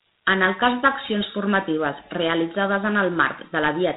En el cas d'accions formatives realitzades en el marc de la Via